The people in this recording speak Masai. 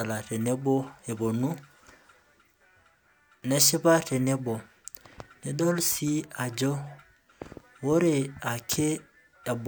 aadala tenebo epuonu, neshipa tenebo. nidol sii ajo ore ake